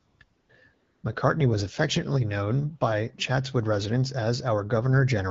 Macartney was affectionately known by Chatswood residents as "our Governor General".